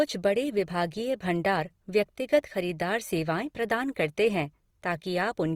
कुछ बड़े विभागीय भंडार व्यक्तिगत खरीदार सेवाएँ प्रदान करते हैं, ताकि आप